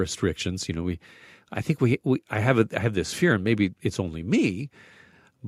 restrictions? You know, we, I think we, we I, have a, I have this fear, and maybe it's only me,